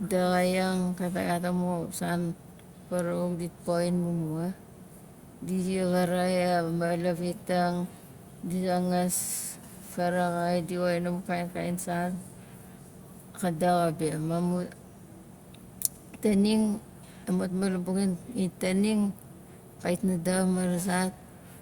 Daxaiang kait na gat amu san farawauk dit poxin mumua di ziar varaxai a malavitang, di zangas faraxai di woxin amu kain kain san ka daxa be ma mu- taning a matmalabuxang itaning kait na daxa marazat